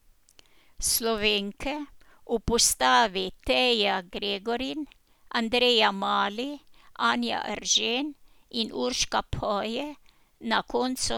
Slovenke v postavi Teja Gregorin, Andreja Mali, Anja Eržen in Urška Poje na koncu